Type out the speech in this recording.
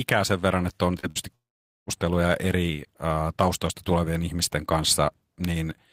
ikää sen verran, että on tietysti keskusteluja eri ö, taustoista tulevien ihmisten kanssa, niin